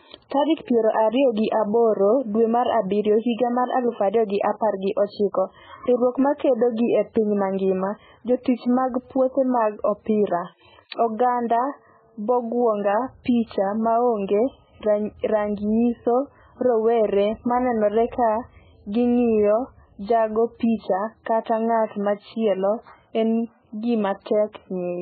tarik piero ariyo gi aboro dwe mar abiriyo higa mar aluf ariyo gi apar gi ochiko Riwruok makedo gi e piny mangima , jotich mag puothe mag opira, oganda Bongwonga Picha maongee rangi nyiso rowera ma nenore ka gi ng'iyo jago picha kata ng'at machielo, en gima tek ng'eyo.